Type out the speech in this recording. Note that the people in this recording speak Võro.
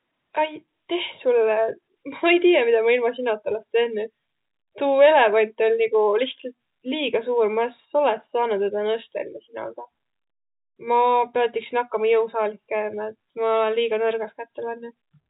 Aiteh sulle. Ma ei tiiäq, midä ma ilma sinota olõs tennüq. Tuu elevant oll' nigu lihtsält liiga suur, ma es olõs saanuq tedä nõstaq ilma sinolda. Ma piät iks nakkama jõusaalih käümä. Ma olõ liiga nõrgas kätte lännüq.